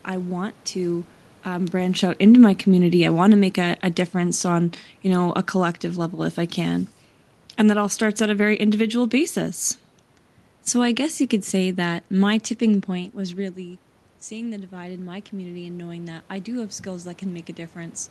I want to um, branch out into my community. I want to make a, a difference on, you know, a collective level if I can. And that all starts at a very individual basis. So I guess you could say that my tipping point was really seeing the divide in my community and knowing that I do have skills that can make a difference